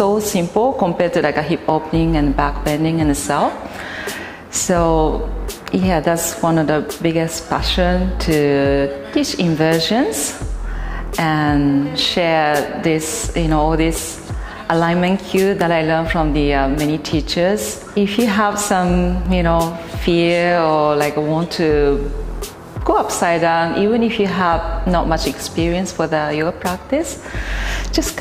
simple compared to like a hip opening and back bending and So yeah, that's one of the biggest passion to teach inversions and share this, you know, this alignment cue that I learned from the uh, many teachers. If you have some, you know, fear or like want to go upside down, even if you have not much experience for the yoga practice, just